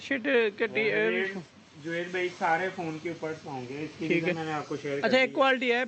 sheet कटी जो जुवेद भाई सारे फोन के ऊपर होंगे ठीक है मैंने आपको शेयर अच्छा एक क्वालिटी है